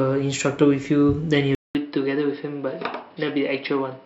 a instructor with you then you will do it together with him but that will be the actual one